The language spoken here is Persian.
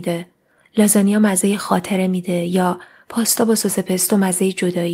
میده لازانیا مزه خاطره میده یا پاستا با سس پستو مزه جدایی